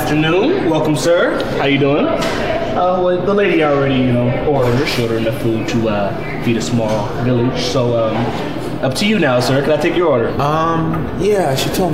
afternoon. Welcome, sir. How you doing? Uh, well, the lady already, you know, ordered. She ordered enough food to uh, feed a small village. So um, up to you now, sir. Can I take your order? Um, yeah, she told